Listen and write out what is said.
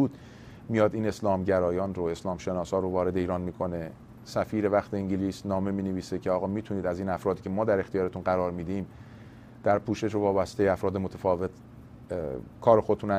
بود میاد این اسلامگرایان رو اسلام شناسا رو وارد ایران میکنه سفیر وقت انگلیس نامه می نویسه که آقا میتونید از این افرادی که ما در اختیارتون قرار میدیم در پوشش و وابسته افراد متفاوت کار خودتون